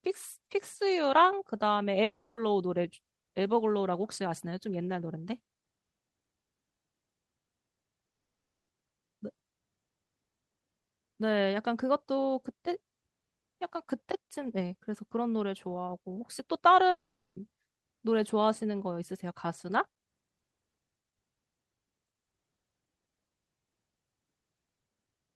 픽스, 픽스유랑 그 다음에 에버글로우 노래, 주- 에버글로우라고 혹시 아시나요? 좀 옛날 노랜데? 네, 네, 약간 그것도 그때, 약간 그때쯤, 네. 그래서 그런 노래 좋아하고, 혹시 또 다른 노래 좋아하시는 거 있으세요? 가수나?